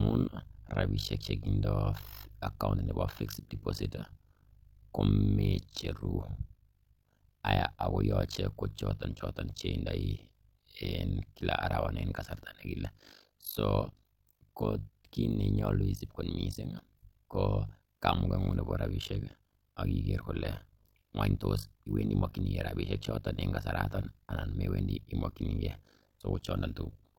amun rabishek che kindo account nebo fixed deposit ko mecheru aya ago yoche kochotonchoton che indoi en kila arawa anan en kasarta nekile. So ko kiit nenyolu isib kot misng ko kamugeng'ung nebo rabishek ak iger kole ng'awny tos imokiige rabishek choton en kasaraton anan mewendi imokinige? So ko chondon tuguk